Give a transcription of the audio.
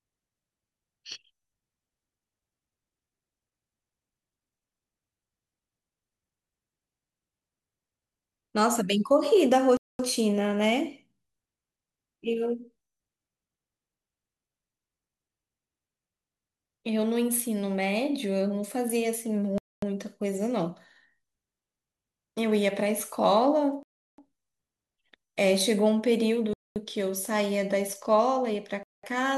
Nossa, bem corrida a rotina, né? Eu, eu no ensino médio, eu não fazia assim muita coisa, não. Eu ia para a escola, eh, chegou um período que eu saía da escola, ia para casa